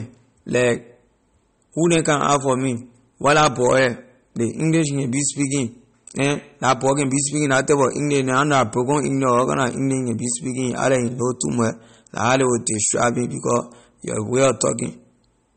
like who neh come ask for me where la boy air ley english he can be speaking la boy can be speaking la type of english neh I na know la broken english or la what kind na english he can be speaking he act like he know too much la how ley will describe me because your way of talking.